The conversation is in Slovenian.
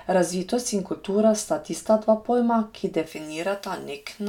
Razvitost in kultura sta tista dva pojma, ki definirata nek